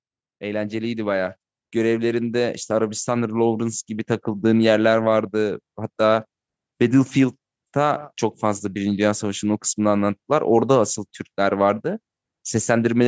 Eğlenceliydi baya. Görevlerinde işte Arabistan'da Lawrence gibi takıldığın yerler vardı. Hatta Battlefield'da çok fazla Birinci Dünya Savaşı'nın o kısmını anlattılar. Orada asıl Türkler vardı. Seslendirmeleri